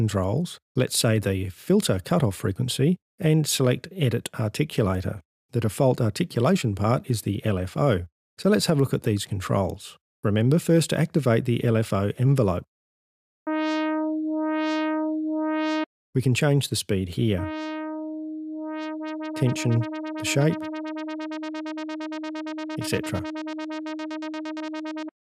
controls, let's say the filter cutoff frequency, and select Edit Articulator. The default articulation part is the LFO. So let's have a look at these controls. Remember first to activate the LFO envelope. We can change the speed here. Tension, the shape, etc.